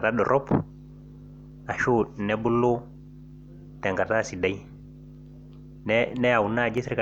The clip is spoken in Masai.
dorop, ashu nebulu tengata sidai, neyau naaji